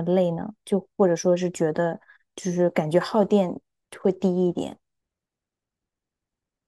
累呢？就或者说是觉得就是感觉耗电会低一点，